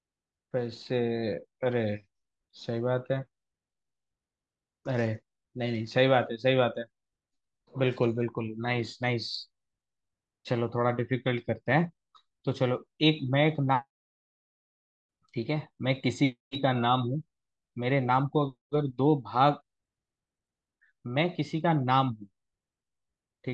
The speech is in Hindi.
पैसे अरे सही बात है अरे नहीं नहीं सही बात है सही बात है बिल्कुल बिल्कुल नाइस नाइस चलो थोड़ा डिफिकल्ट करते हैं तो चलो एक मैं एक नाम ठीक है मैं किसी का नाम हूँ मेरे नाम को अगर दो भाग मैं किसी का नाम हूँ ठीक